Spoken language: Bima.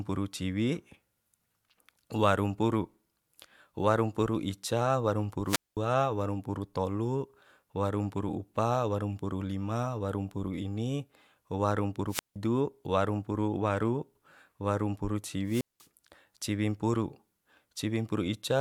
mpuru ciwi waru mpuru waru mpuru ica waru mpuru dua waru mpuru tolu waru mpuru upa waru mpuru lima waru mpuru ini waru mpuru pidu waru mpuru waru waru mpuru ciwi ciwi mpuru ciwi mpuru ica